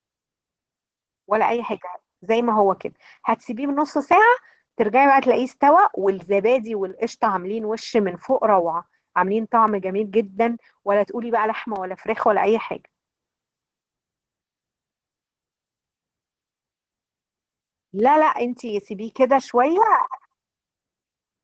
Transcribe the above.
ولا اي حاجه زي ما هو كده هتسيبيه بنص ساعه ترجعي بقى تلاقيه استوى والزبادي والقشطه عاملين وش من فوق روعه عاملين طعم جميل جدا ولا تقولي بقى لحمه ولا فراخ ولا اي حاجه لا لا انتي سيبيه كده شويه